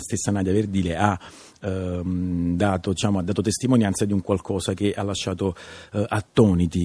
stessa Nadia Verdile ha ehm, dato, diciamo, ha dato testimonianza di un qualcosa che ha lasciato eh, attoniti